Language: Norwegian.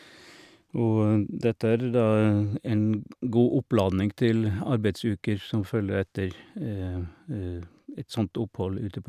Og dette er det da en god oppladning til arbeidsuker som følger etter et sånt opphold ute på